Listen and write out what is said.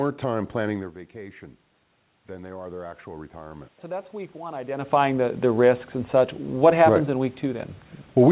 time planning their vacation than they are their actual retirement. So that's week one, identifying the, the risks and such. What happens right. in week two then? Well,